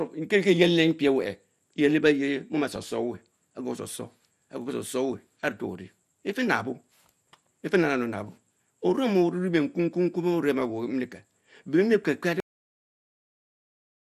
kie kie yele leh mpie ewer, eyele mumch ashor Shornwel, are shor shon, agorki shar show weh aretor wen ovie etinabo, efina nab le onabo, nking awen emileke, bee bie Máy okekel